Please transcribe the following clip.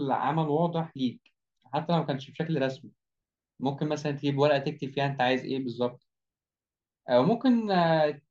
عمل واضح ليك حتى لو ما كانش بشكل رسمي ممكن مثلا تجيب ورقة تكتب فيها انت عايز ايه بالظبط او ممكن آه،